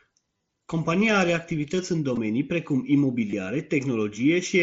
Compania mai are activități în domenii precum imobiliare, tehnologie și